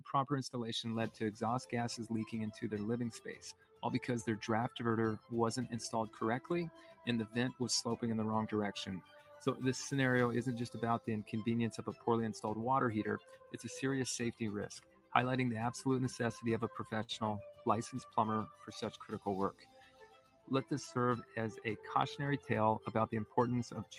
improper installation led to exhaust gases leaking into their living space, all because their draft diverter wasn't installed correctly and the vent was sloping in the wrong direction. So, this scenario isn't just about the inconvenience of a poorly installed water heater, it's a serious safety risk, highlighting the absolute necessity of a professional, licensed plumber for such critical work. Let this serve as a cautionary tale about the importance of